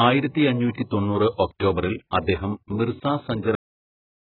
ആയിരത്തിയഞ്ഞൂറ്റി തൊണ്ണൂറ് ഒക്ടോബറിൽ അദ്ദേഹം മിർസ സഞ്ജർ